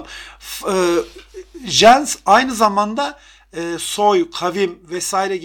E, jens aynı zamanda e, soy, kavim vesaire